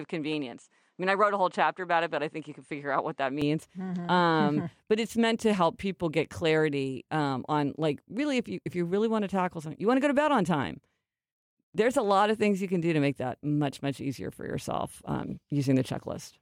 of convenience. I mean, I wrote a whole chapter about it, but I think you can figure out what that means. Mm-hmm. Um, mm-hmm. but it's meant to help people get clarity um, on like really if you if you really want to tackle something, you want to go to bed on time. There's a lot of things you can do to make that much much easier for yourself um, using the checklist.